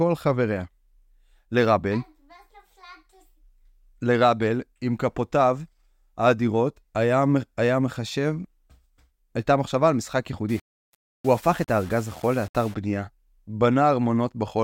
כל חבריה. לרבל, לרבל, עם כפותיו האדירות, היה, היה מחשב, הייתה מחשבה על משחק ייחודי. הוא הפך את הארגז החול לאתר בנייה, בנה ארמונות בחול,